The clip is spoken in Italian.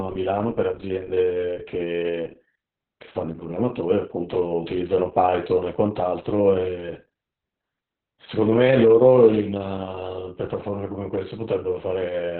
a Milano per aziende che, che fanno i programmatori, appunto utilizzano Python e quant'altro e secondo me loro in eh, piattaforme come queste potrebbero fare